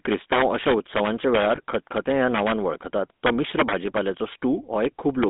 क्रिस्तांव अशा उत्सवांच्या वेळार खतखाते ह्या नांवान वळखतात तो मिश्र भाजीपाल्याचो स्ट्यू हो एक खूब